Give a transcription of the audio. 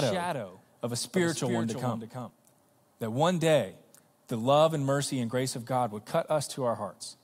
shadow of a spiritual one to come. That one day, the love and mercy and grace of God would cut us to our hearts,